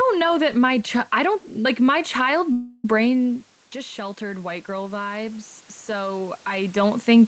don't know that my child, I don't like my child brain just sheltered white girl vibes. So I don't